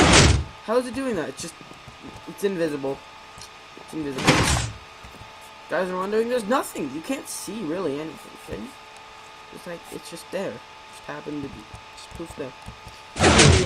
How's it doing that? It's just it's invisible. It's invisible guys are wondering, there's nothing. You can't see really anything. It's like it's just there. Just happened to be just poof there.